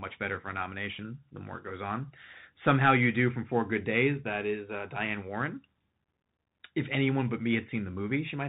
much better for a nomination the more it goes on. Somehow You Do from Four Good Days, that is uh, Diane Warren. If anyone but me had seen the movie, she might